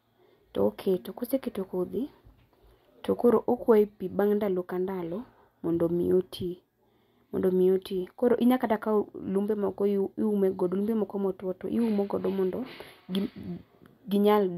to oketo kose keto to koro okuoye pi bang' ndalo ka ndalo mondo mi oti mondo mi oti, koro inyalo kata kawo lumbe moko iume go ,lumbe moko motuo otuo iumo godo mondo gi nyal